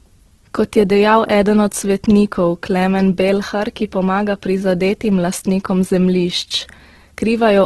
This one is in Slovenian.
Kot je dejal eden od svetnikov, Klemen Belhar, ki pomaga prizadetim lastnikom zemljišč: 'Kriva je